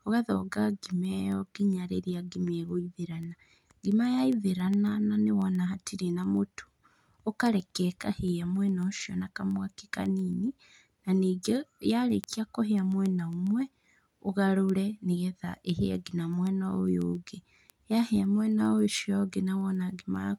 Ũgathonga ngima ĩyo kinya rĩrĩa ngima ĩgũithĩrana. Ngima yaithĩrana na nĩ wona hatirĩ na mũtu, ũkareka ĩkahĩa mwena ũcio na kamwaki kanini, na ningĩ yarĩkia kũhĩa mwena ũmwe, ũgarũre nĩgetha ĩhĩe kinya mwena ũyũ ũngĩ. Yahĩa mwena ũcio ũngĩ na wona ngima yaku